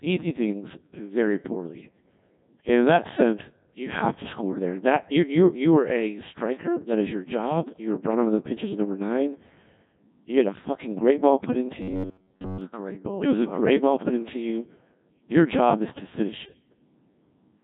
easy things very poorly. And in that sense, you have to score there. That you you you are a striker. That is your job. You were brought onto the pitch as number nine. You had a fucking great ball put into you. That was a great ball. It was well. a great ball put into you. Your job is to finish it.